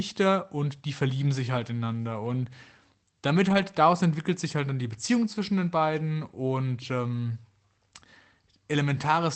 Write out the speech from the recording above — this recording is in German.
Dichter und die verlieben sich halt ineinander und damit halt daraus entwickelt sich halt dann die Beziehung zwischen den beiden und ähm, elementares